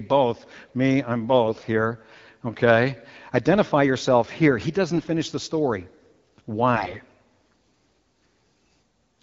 both, me, I'm both here, okay? Identify yourself here. He doesn't finish the story. Why?